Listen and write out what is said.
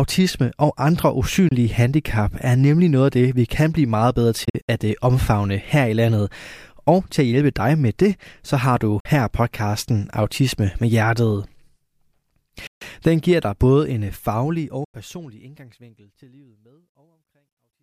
Autisme og andre usynlige handicap er nemlig noget af det, vi kan blive meget bedre til at øh, omfavne her i landet. Og til at hjælpe dig med det, så har du her podcasten Autisme med Hjertet. Den giver dig både en øh, faglig og personlig indgangsvinkel til livet med og omkring